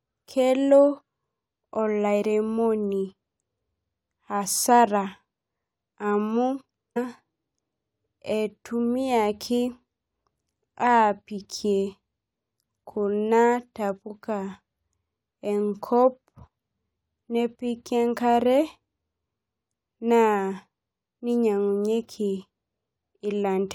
kelo olairemoni asara amu itumiaki aapikie kuna tapuka enkop neiki ekare na ninyiang'unyieki ilanterera